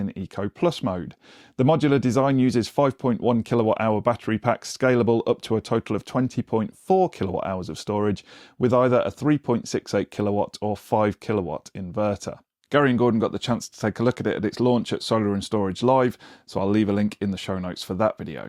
in Eco Plus mode. The modular design uses 5.1 kilowatt hour battery packs, scalable up to a total of 20.4 kilowatt hours of storage, with either a 3.68 kilowatt or 5 kilowatt inverter. Gary and Gordon got the chance to take a look at it at its launch at Solar and Storage Live, so I'll leave a link in the show notes for that video.